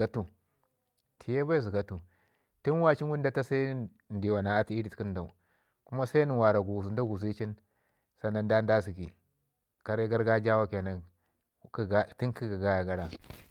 tu. Tike ba zəga tu, tun wali ngum ndawa na atu ii ri tukundau kuma se nən wara gugzu nda gugzi li nin da zəgi kare gargajiya ke nan tun kə ga gaya